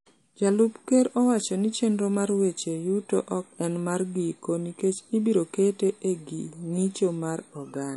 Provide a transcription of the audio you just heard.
Jalup Ker owacho ni chenro mar weche yuto ok en mar giko nikech ibiro kete e gi ng’icho mar oganda.